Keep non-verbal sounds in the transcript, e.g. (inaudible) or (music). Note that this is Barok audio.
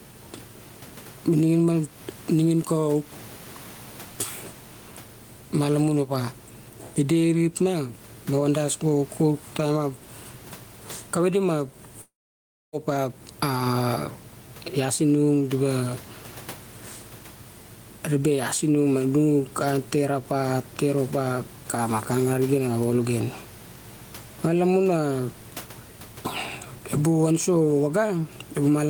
malamun opma i der xirip ma, vandas xauk taem ma kavae de ma opa a (hesitation) ias i nung dixa ribe a las inung ma kain teropa, teropa kama kama rixan ama ologen. Malamun ebu van so avagar bu